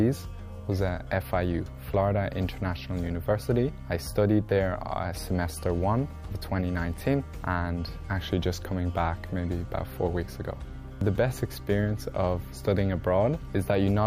was at FIU, Florida International University. I studied there uh, semester one of 2019 and actually just coming back maybe about four weeks ago. The best experience of studying abroad is that you not